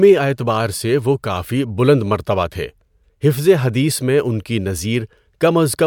اعتبار سے وہ کافی بلند مرتبہ تھے، حفظِ حدیث میں ان کی نظیر کم از